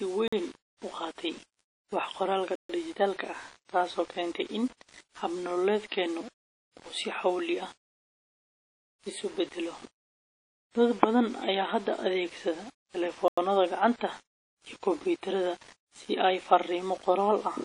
weyn u qaatay wax-qoraalka dhijitaalka ah, taasoo keentay in hab-nololeedkeennu uu si xawli ah isu beddelo. Dad badan ayaa hadda adeegsada taleefannada gacanta iyo kombuyuutarrada si ay fariimo qoraal ah